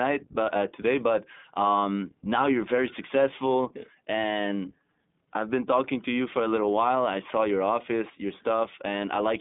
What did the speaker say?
tonight, but uh, today. But um now you're very successful, yeah. and I've been talking to you for a little while. I saw your office, your stuff, and I like